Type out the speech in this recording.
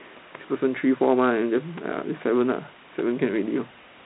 this person three four mah then just ah just seven ah seven can already lor